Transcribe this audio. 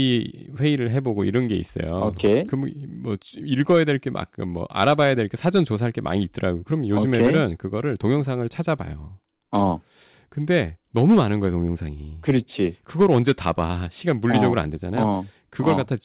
모의 회의를 해보고 이런 게 있어요. 오케이. 그럼 뭐, 뭐 읽어야 될 게 막뭐 그 알아봐야 될 게 사전 조사할 게 많이 있더라고 그럼 요즘 오케이. 애들은 그거를 동영상을 찾아봐요. 어. 근데 너무 많은 거야 동영상이. 그렇지. 그걸 언제 다 봐. 시간 물리적으로 어. 안 되잖아요. 어. 그걸 어. 갖다